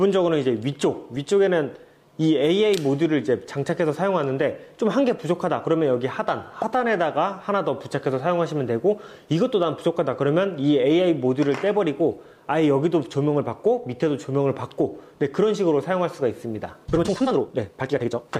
기본적으로 이제 위쪽 위쪽에는 이 AA 모듈을 이제 장착해서 사용하는데 좀한계 부족하다 그러면 여기 하단 하단에다가 하나 더 부착해서 사용하시면 되고 이것도 난 부족하다 그러면 이 AA 모듈을 떼버리고 아예 여기도 조명을 받고 밑에도 조명을 받고 네 그런 식으로 사용할 수가 있습니다 그러면 총 3단으로 네 밝기가 되겠죠 자,